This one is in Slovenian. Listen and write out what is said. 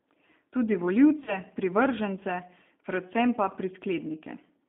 Tudi volivce, privržence, predvsem pa prisklednike.